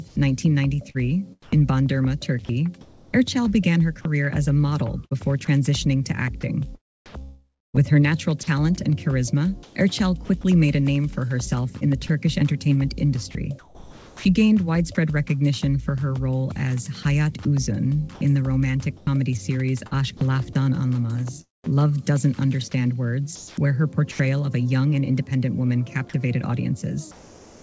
1993, in Bandırma, Turkey, Erçel began her career as a model before transitioning to acting. With her natural talent and charisma, Erçel quickly made a name for herself in the Turkish entertainment industry, she gained widespread recognition for her role as Hayat Uzun in the romantic comedy series Aşk Laftan Anlamaz, Love Doesn't Understand Words, where her portrayal of a young and independent woman captivated audiences.